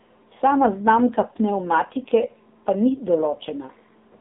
Sama znamka pnevmatike pa ni določena.